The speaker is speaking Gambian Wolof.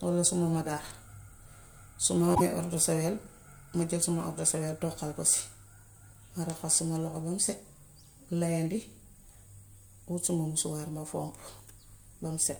walla suma madaar. Su ma amee ordusawel, ma def suma ordusawel toqal ko si. Raxas sama loxo bam set. layandi, hut sama musuwaar ma fomp bam set.